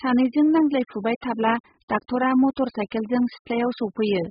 सानैजों नांज्लायफुबाय थाब्ला डाक्टरआ मटर साइकेलजों सिथ्लायाव सौफैयो.